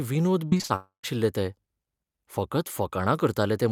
विनोद बी सांगनाशिल्लें तें, फकत फकाणां करतालें तें